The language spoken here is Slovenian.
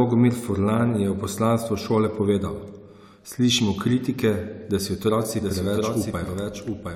Bogomir Furlan je o poslanstvu šole povedal: "Slišimo kritike, da si otroci preveč upajo.